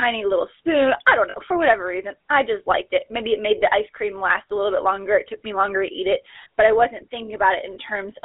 tiny little spoon, I don't know, for whatever reason, I just liked it. Maybe it made the ice cream last a little bit longer. It took me longer to eat it, but I wasn't thinking about it in terms